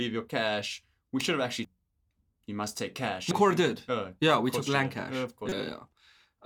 your cash. We should have actually you must take cash. Cora did. Oh, yeah, we took land cash. Oh, of course. yeah, yeah,